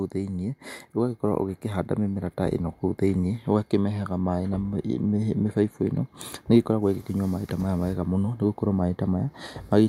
thĩiniĩ, ũgagĩkorwo ũgakĩhanda mĩmera ta ĩno kũu thĩiniĩ, ũgakĩmĩheaga maĩ na mĩbaibũ ĩno, nĩ ĩgĩkoragwo ĩkĩnyua maĩ ta maya wega mũno, nĩ gũkorwo maĩ ta maya